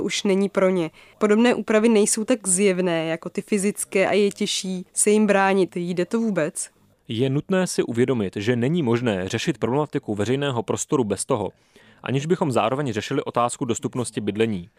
už není pro ně. Podobné úpravy nejsou tak zjevné jako ty fyzické a je těžší se jim bránit. Jde to vůbec? Je nutné si uvědomit, že není možné řešit problematiku veřejného prostoru bez toho, aniž bychom zároveň řešili otázku dostupnosti bydlení,